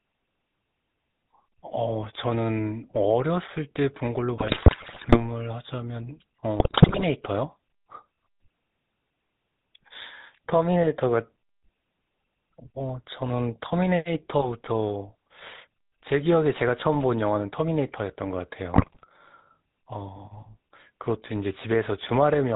어, 저는 어렸을 때 본 걸로 말씀을 하자면, 어, 터미네이터요? 터미네이터가, 어, 저는 터미네이터부터, 제 기억에 제가 처음 본 영화는 터미네이터였던 것 같아요. 어, 그것도 이제 집에서 주말의